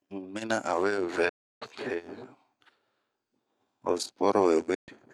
Un mina an we vɛ hee ho sipɔri we we.